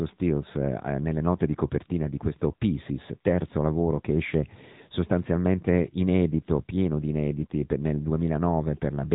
Stills eh, nelle note di copertina di questo Pieces, terzo lavoro che esce sostanzialmente inedito, pieno di inediti per, nel 2009 per la